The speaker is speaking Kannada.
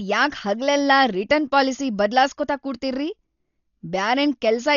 ಯಾಕ್‌ ಹಗಲೆಲ್ಲಾ ರಿಟರ್ನ್‌ ಪಾಲಿಸಿ ಬದ್ಲಾಸ್ಕೋತ ಕೂಡ್ತೀರ್ರಿ.. ಬ್ಯಾರೇನ್‌ ಕೆಲ್ಸ